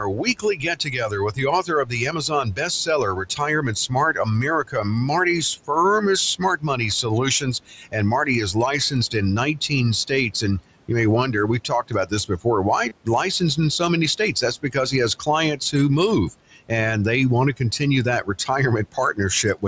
our weekly get together with the author of the Amazon bestseller Retirement Smart America. Marty's firm is Smart Money Solutions, and Marty is licensed in 19 states. And you may wonder, we've talked about this before, why licensed in so many states? That's because he has clients who move and they want to continue that retirement partnership